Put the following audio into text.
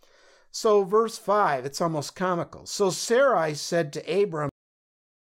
So, verse 5, it's almost comical. So Sarai said to Abram,